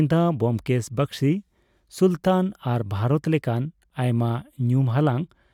ᱜᱚᱸᱭᱫᱟ ᱵᱳᱢᱠᱮᱥ ᱵᱚᱠᱥᱤ, ᱥᱩᱞᱛᱟᱱ ᱟᱨ ᱵᱷᱟᱨᱚᱛ ᱞᱮᱠᱟᱱ ᱟᱭᱢᱟ ᱧᱩᱢ ᱦᱟᱞᱟᱝ